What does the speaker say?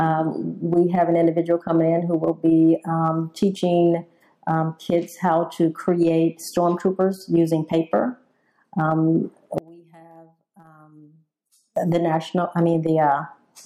Um, we have an individual coming in who will be um, teaching um, kids how to create stormtroopers using paper. Um, we have um, the national, I mean, the uh,